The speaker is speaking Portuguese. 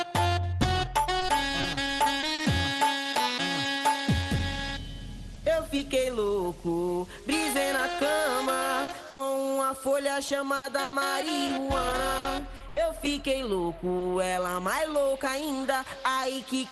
uma folha chamada marihuana. Eu fiquei louco, ela mais louca ainda. Aí que